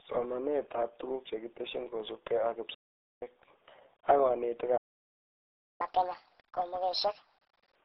Somanetab tuguk chekitesyi kosubke ak kipsomaninik ak konetikab Kenya komugashek